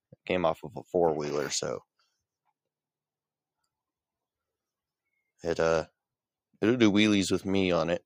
It came off of a four-wheeler, so... It, uh... It'll do wheelies with me on it.